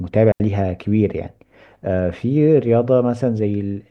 ليها كبير يعني آه، في رياضة مثلا زي ال-